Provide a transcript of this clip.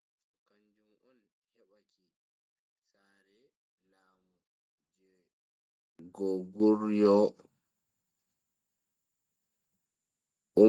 kanjum on hebanki sare laamu je goguryeo.